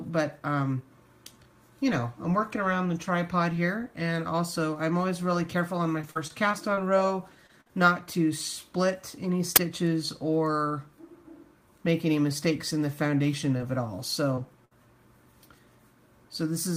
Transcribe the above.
but um, you know, I'm working around the tripod here, and also I'm always really careful on my first cast on row not to split any stitches or make any mistakes in the foundation of it all. So, so this is